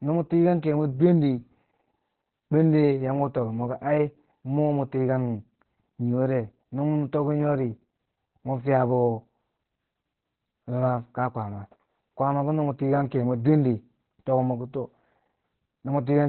No mo tikang kemwe duwen di, kwende ya moki tokki mwi ai mo mwa tikng nii wure, no mo tokki nyori, mo fiya bo yuwa ka kwaama. Kwaama ki no mo tikang kemwe duwendi tok moki to, no mo tikang